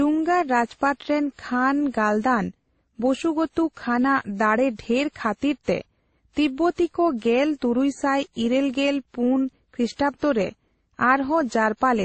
ᱡᱩᱝᱜᱟᱨ ᱨᱟᱡᱽᱯᱟᱴ ᱨᱮᱱ ᱠᱷᱟᱱ ᱜᱟᱞᱫᱟᱱ ᱵᱚᱥᱩᱜᱚᱛᱩ ᱠᱷᱟᱱᱟᱜ ᱫᱟᱲᱮᱰᱷᱮᱨ ᱠᱷᱟᱹᱛᱤᱨ ᱛᱮ ᱛᱤᱵᱵᱚᱛᱤ ᱠᱚ ᱜᱮᱞ ᱛᱩᱨᱩᱭᱥᱟᱭ ᱤᱨᱟᱹᱞ ᱜᱮᱞ ᱯᱩᱱ ᱠᱷᱤᱥᱴᱟᱵᱫᱚ ᱨᱮ ᱟᱨᱦᱚᱸ ᱡᱟᱨᱯᱟ